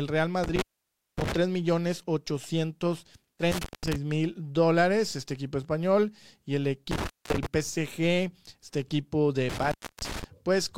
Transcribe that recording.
El Real Madrid tres millones 36 mil dólares este equipo español y el equipo PSG, este equipo de pues